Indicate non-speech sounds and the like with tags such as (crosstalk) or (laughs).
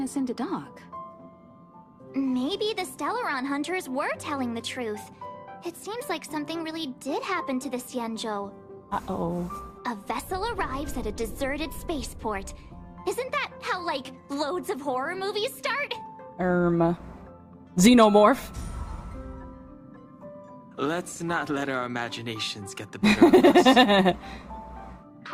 us into dock. Maybe the Stellaron hunters were telling the truth. It seems like something really did happen to the Xianzhou. Uh-oh. A vessel arrives at a deserted spaceport. Isn't that how, like, loads of horror movies start? Um, Xenomorph. Let's not let our imaginations get the better of us. (laughs)